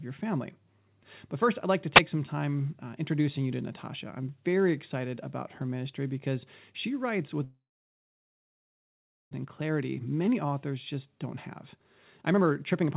your family. But first, I'd like to take some time uh, introducing you to Natasha. I'm very excited about her ministry because she writes with and clarity many authors just don't have. I remember tripping upon